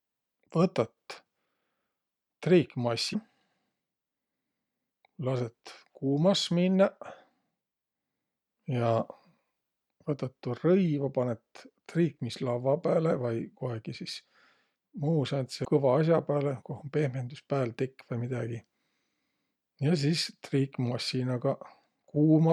Võtat triikmassina, lasõt kuumas minnäq, ja võtat tuu rõiva, panõt triikmislavva pääle vai kohegi sis muu sääntse kõva as'a pääle, koh um pehmendüs pääl, tekk vai midägi, ja sis triikmassinagaq, kuuma